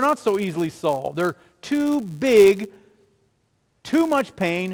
not so easily solved. They're too big, too much pain,